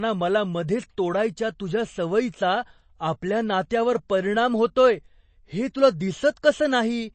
मला मधेच तोडायच्या तुझ्या सवयीचा आपल्या नात्यावर परिणाम होतोय हे तुला दिसत कसं नाही,